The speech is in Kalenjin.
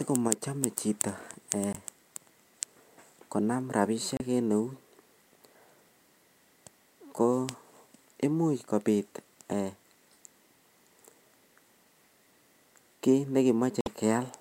sikomachame Chito Kona rabishek en nout ko imuch kobit kit nekemache keyal